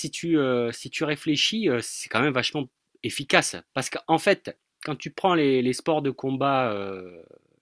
si tu, euh, si tu réfléchis, euh, c'est quand même vachement efficace. Parce qu'en fait, quand tu prends les, les sports de combat, euh,